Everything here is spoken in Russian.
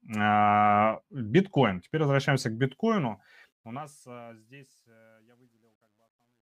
а, биткоин. Теперь возвращаемся к биткоину. У нас а, здесь э, я выделил как бы основные